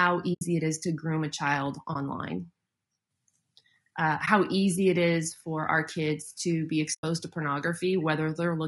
easy it is to groom a child online. Uh, how easy it is for our kids to be exposed to pornography, whether they're